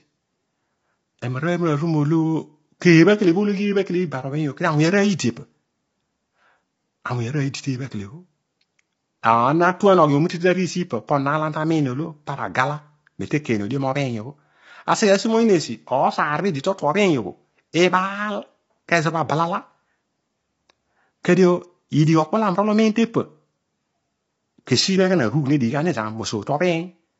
emararoiyo naru mobho keebhakele ibarubhiny o ka auny aroiy idi eebha. Awuny rooy iditeebh kele: ana tuan oghi osi tariisi pa ponon aar lo ana tamiin oolo para agala mete ekeiy no odion obhiny obho. Aseghe asi moyiin esi, oosaar idi totu obhiiny o ibaal kezo bho abalala kedio idigh okpo lo ami urol umiin tepa kesiibha ekona aruuu nedighi ghani zami mo soor tobhiiny